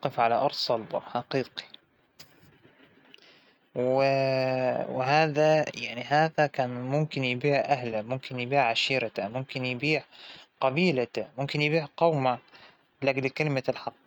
بى